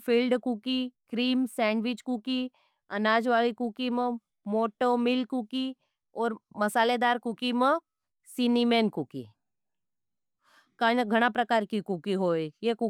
Field cookie cream sandwich cookie अनाज वाली cookie में मोटो मिल कूकी और मसाले दार कूकी में सीनी मेन कूकी। काई न घणा प्रकार की कूकी होई ये